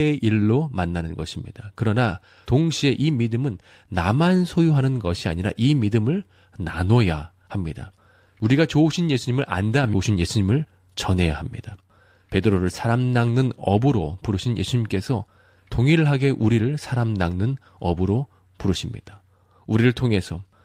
1대1로 만나는 것입니다. 그러나 동시에 이 믿음은 나만 소유하는 것이 아니라 이 믿음을 나눠야 합니다. 우리가 좋으신 예수님을 안다면 좋으신 예수님을 전해야 합니다. 베드로를 사람 낚는 업으로 부르신 예수님께서 동일하게 우리를 사람 낚는 업으로 부르십니다. 우리를 통해서